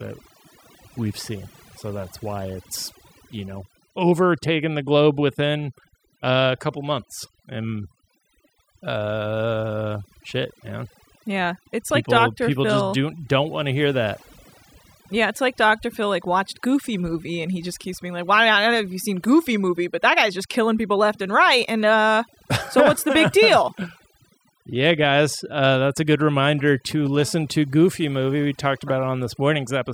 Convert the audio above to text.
that we've seen. So that's why it's, you know, overtaken the globe within uh, a couple months. And uh, shit, man. Yeah. It's like Dr. People Phil. just don't, don't want to hear that. Yeah, it's like Dr. Phil like watched Goofy movie and he just keeps being like, "Why I don't know if you've seen Goofy movie, but that guy's just killing people left and right and uh so what's the big deal?" yeah, guys, uh, that's a good reminder to listen to Goofy movie. We talked about it on this morning's